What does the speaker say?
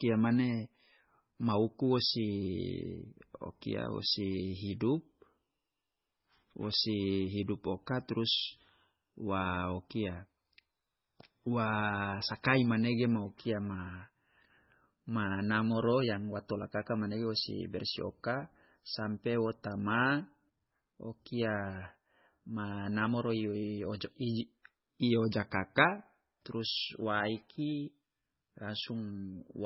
kia mane ma uku wo si o kia wo si hidup wo si hidup oka trus wa o kia wa sakai manege ma o kia ma ma namoro yang wa tolakaka manege wo si bersih oka sampe wo tama o kia ma namoro ojo- i wo jakaka trus wa iki langsung wa